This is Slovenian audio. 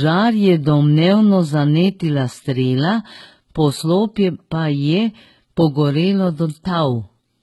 Požar je domnevno zanetila strela, poslopje pa je pogorelo do tal.